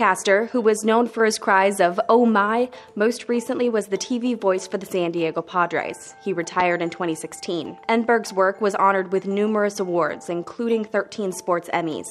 sportscaster, who was known for his cries of, oh my, most recently was the TV voice for the San Diego Padres. He retired in 2016. Enberg's work was honored with numerous awards, including 13 sports Emmys.